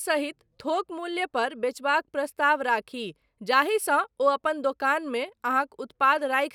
सहित थोक मूल्य पर बेचबाक प्रस्ताव राखी जाहिसँ ओ अपन दोकानमे अहाँक उत्पाद राखि